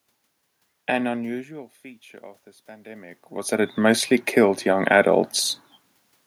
An unusual feature of this pandemic was that it mostly killed young adults.